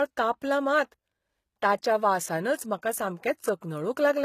कापलां मात, ताच्या वासानच म्हाका सामकें चकनळूंक लागलें.